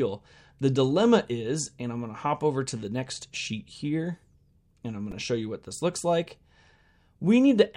deal. The dilemma is, and I'm going to hop over to the next sheet here, and I'm going to show you what this looks like. We need to